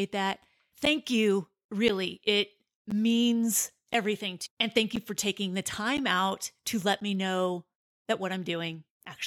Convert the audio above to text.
that. Thank you. Really, it means everything. To- and thank you for taking the time out to let me know that what I'm doing actually